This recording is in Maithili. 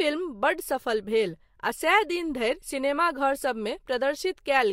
फिल्म बड्ड सफल भेल आ सए दिन धरि सिनेमाघरसभमे प्रदर्शित कयल